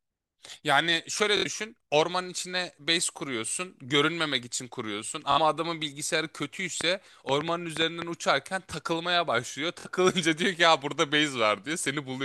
Yani şöyle düşün. Ormanın içine base kuruyorsun. Görünmemek için kuruyorsun. Ama adamın bilgisayarı kötüyse ormanın üzerinden uçarken takılmaya başlıyor. Takılınca diyor ki ya burada base var diyor. Seni buluyor